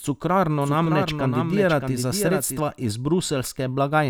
Cukrarno namreč kandidirati za sredstva iz bruseljske blagajne.